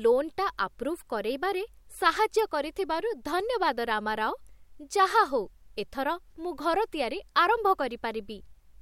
ଲୋନ୍‌ଟା approve କରେଇବାରେ ସାହାଯ୍ୟ କରିଥିବାରୁ ଧନ୍ୟବାଦ, ରାମାରାଓ । ଯାହାହଉ, ଏଥର ମୁଁ ଘର ତିଆରି ଆରମ୍ଭ କରିପାରିବି ।